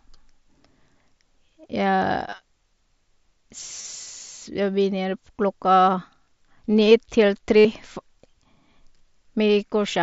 jeg s Jeg begynner p klokka ni til tre fo med kurset.